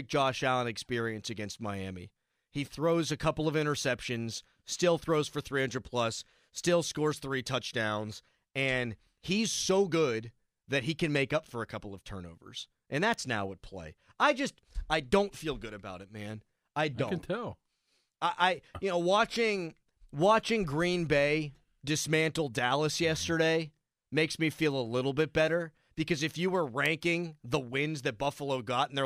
Josh Allen experience against Miami. He throws a couple of interceptions, still throws for 300 plus, still scores three touchdowns, and he's so good that he can make up for a couple of turnovers. And that's now at play. I just I don't feel good about it, man. I don't. I can tell. I, I you know watching watching Green Bay dismantle Dallas yesterday makes me feel a little bit better because if you were ranking the wins that Buffalo got in their